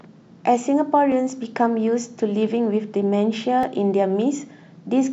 as Singaporeans become used to living with dementia in their midst this